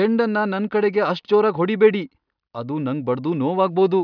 ಚೆಂಡನ್ನ ನನ್ ಕಡೆಗೆ ಅಷ್ಟ್ ಜೋರಾಗ್ ಹೊಡಿಬೇಡಿ. ಅದು ನಂಗ್ ಬಡ್ದು ನೋವಾಗ್ಬೋದು.